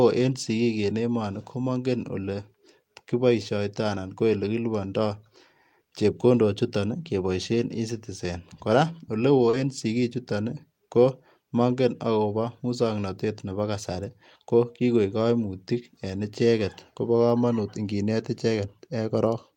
wooh en sigiik en emanii ko mangeen kole kibaishaitoi anan ko ole kilupandaa chepkondook chutoon ii kebaisheen []e citizen [] kora ole wooh en sigiik chutoon ii ko mangeen agobo musangnatet ab kasari ko kikoek kaimutiik en ichegeet Kobo kamanut ingineet ichegeet korong.